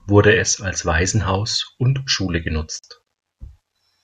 wurde es als Waisenhaus und -schule genutzt.